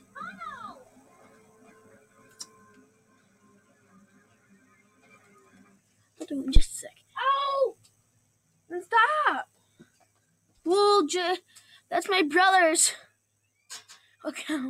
in just a second. Stop! Well, j- that's my brother's. Okay.